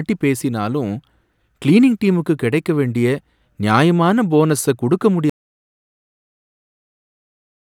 பேசினாலும், கிளீனிங் டீமுக்கு கிடைக்க வேண்டிய நியாயமான போனஸ கொடுக்க முடியாம